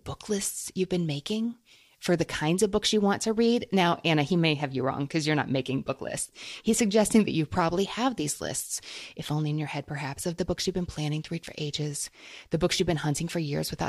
book lists you've been making, for the kinds of books you want to read. Now, Anna, he may have you wrong because you're not making book lists. He's suggesting that you probably have these lists, if only in your head, perhaps, of the books you've been planning to read for ages, the books you've been hunting for years without